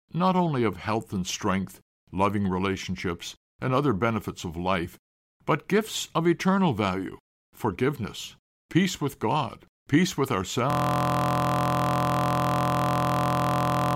not only of health and strength, loving relationships, and other benefits of life, but gifts of eternal value forgiveness, peace with God, peace with ourselves,